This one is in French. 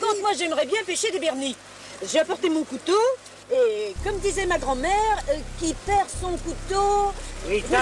contre, moi, j'aimerais bien pêcher des bernis. J'ai apporté mon couteau, et comme disait ma grand-mère, euh, qui perd son couteau... Oui, ta